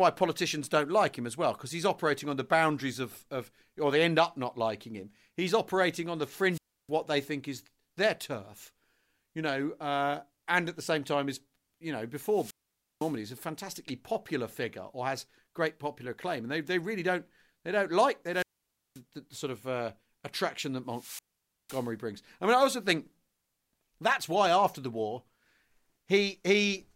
why politicians don't like him as well because he's operating on the boundaries of of or they end up not liking him he's operating on the fringes what they think is their turf you know uh, and at the same time is you know, before is a fantastically popular figure or has great popular acclaim, and they they really don't they don't like they the sort of uh, attraction that brings. I mean, I also think that's why after the war, he he